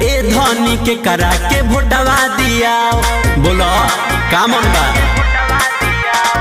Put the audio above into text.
ए धनी के करा के भोटवा दिया बोलो कामन बा